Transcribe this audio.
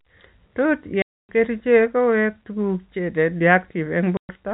Tot kercheek koweek tuguk che radiactive eng' borto